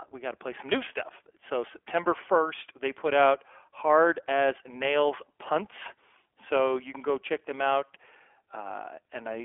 we got to play some new stuff. So September 1st, they put out Hard as Nails Punts. So you can go check them out, uh, and I